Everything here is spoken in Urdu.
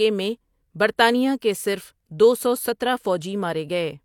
میں برطانیہ کے صرف دو سو سترہ فوجی مارے گئے۔